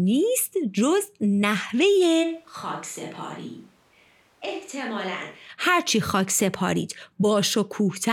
نیست جز نحوه خاک سپاری احتمالا هرچی خاک سپارید با کوهتر